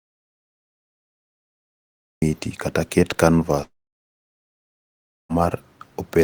simiti, kata ket kanvas ma